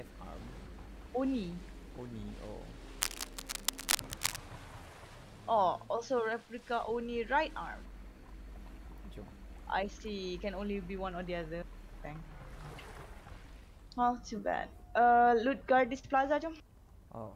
left arm. Only. Only. Oh. Oh, also replica only right arm. I see. It can only be one or the other. Thank. Oh, too bad. Uh, loot guard this plaza, jump. Oh,